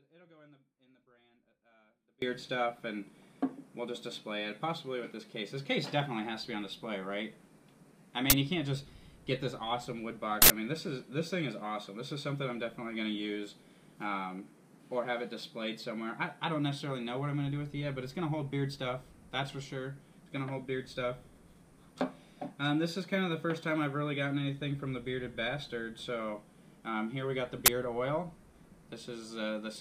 beard stuff and we'll just display it possibly with this case. This case definitely has to be on display, right? I mean, you can't just get this awesome wood box. I mean, this is this thing is awesome. This is something I'm definitely going to use um, or have it displayed somewhere. I, I don't necessarily know what I'm going to do with it yet, but it's going to hold beard stuff. That's for sure. It's going to hold beard stuff. Um, this is kind of the first time I've really gotten anything from the Bearded Bastard, so um, here we got the beard oil. This is uh, the